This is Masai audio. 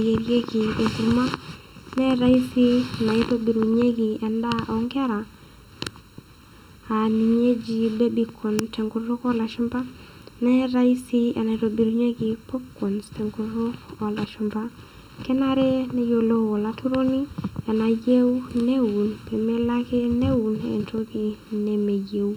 nayierieki enkurma, neatai sii enaitobirieki endaa o nkera a ninye eji baby corn tenkutuk olashumba neatai sii enaitobirunyieki porpcorns tenkutuk olashumba. Kenare neyiolou olaturoni enayeu neun pemelo ake neun entoki nemeyeu.